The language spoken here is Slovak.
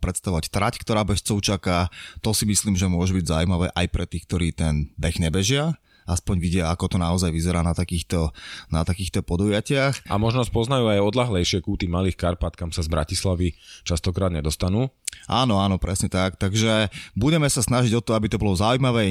predstavovať trať, ktorá bežcov čaká. To si myslím, že môže byť zaujímavé aj pre tých, ktorí ten dech nebežia aspoň vidia, ako to naozaj vyzerá na takýchto, na takýchto podujatiach. A možno spoznajú aj odlahlejšie kúty Malých Karpat, kam sa z Bratislavy častokrát nedostanú. Áno, áno, presne tak. Takže budeme sa snažiť o to, aby to bolo zaujímavé,